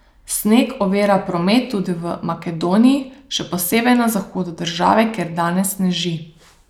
Sneg ovira promet tudi v Makedoniji, še posebej na zahodu države, kjer danes sneži.